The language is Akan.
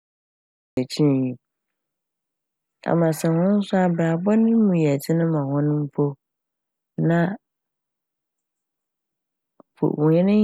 hɔn kyerɛkyerɛnyi. Ama sɛ hɔn so abrabɔ no mu yɛdzen ma hɔn mpo na po- hɔn